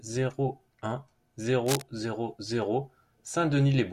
zéro un, zéro zéro zéro Saint-Denis-lès-Bourg